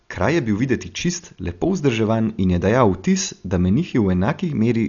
Kraj je bil videti čist, lepo vzdrževan in je dajal vtis, da menihi v enaki meri